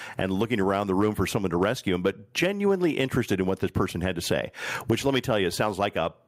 and looking around the room for someone to rescue him, but genuinely interested in what this person had to say. Which, let me tell you, sounds like a